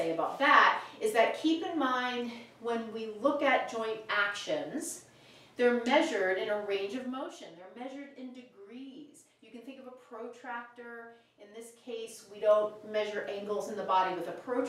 about that is that keep in mind when we look at joint actions, they're measured in a range of motion. They're measured in degrees. You can think of a protractor. In this case, we don't measure angles in the body with a